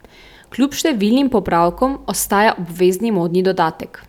Kljub številnim popravkom ostaja obvezni modni dodatek.